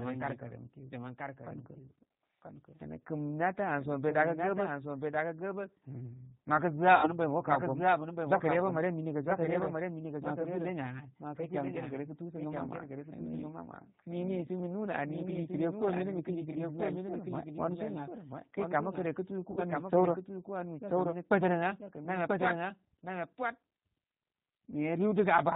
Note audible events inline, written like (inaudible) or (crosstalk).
ren liikə rem ren karkə. Kam kə ani kɨm netə ami sə mən be ɗakə gəbəl min mə ‘wakə zəə a nə ɓayma wookə aa gom. Zwakərgə bə mə re minə gə zwakə ryə rə. Má wakə bile ən gba kəy kam gergərə kəy túsəmgə mam ma ami mi, mi nii sə mi núnə ani mi kə liikə rye koo minə mi kə liikə, liikə minə. (unintelligible) waso ən gha kəy kamu kəy (unintelligible) mi səw rə. Zwakə minə kpədərəŋa. Namya pat, mi ren riw dəgə abə